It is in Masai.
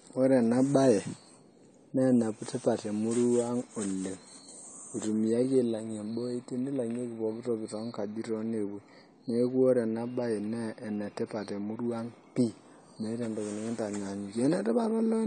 Ore enabaye naa enetipat temurua ang' oleng'. itumiai ailang'ie imboitie nilang'ieki pooki toki toonkajijik. Neeku ore ena baye naa enetipat temurua pii meeta entoki nikintanyanyukie enetipat oleng'.